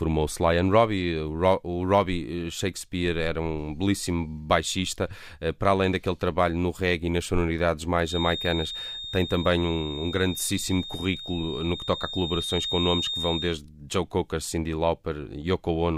formou Sly and Robbie. O Robbie Shakespeare era um belíssimo baixista, para além daquele trabalho no reggae e nas sonoridades mais jamaicanas, tem também um, um grandíssimo currículo no que toca a colaborações com nomes que vão desde Joe Cocker, Cindy Lauper, Yoko Ono,